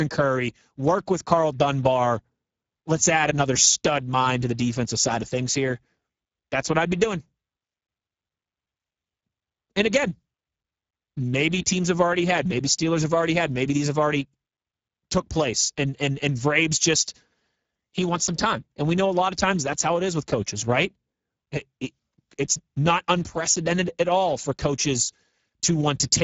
Curry, work with Karl Dunbar. Let's add another stud mind to the defensive side of things here. That's what I'd be doing. And again, maybe teams have already had, maybe Steelers have already had, maybe these have already took place. And and and Vrabes just he wants some time. And we know a lot of times that's how it is with coaches, right? It, it, it's not unprecedented at all for coaches to want to take